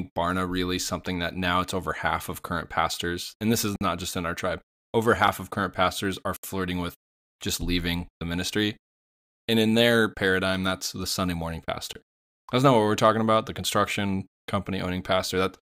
Barna really something that now it's over half of current pastors, and this is not just in our tribe. Over half of current pastors are flirting with just leaving the ministry. And in their paradigm, that's the Sunday morning pastor. That's not what we're talking about. The construction company owning pastor. That